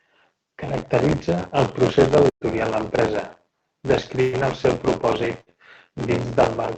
Caracteritza el procés d'auditoria en l'empresa, descrivint el seu propòsit dins del marc